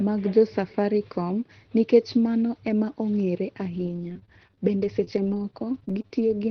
mag jo safaricom nikech mago e ma ong'ere ahinya. Bende seche moko gi tiyo gi